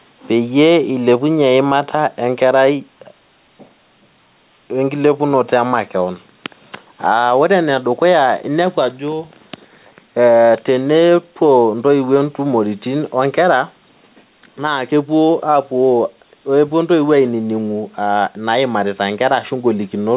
peilepunye enkiimata enkerai wenkilepuno emakeon aa ore enedukuya inepu ajo ee tenepuo ntoiwuo ntumoritin onkwra na kepuo ntoiwuo aimaki ngolikinot